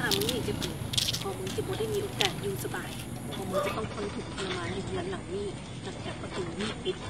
Ah, พอมึงจะบ่ได้มีโอกาสยืนสบายพอมึงจะต้องทนถูกปรมาณหนึ่งเดือนหลังนี้หลังจากป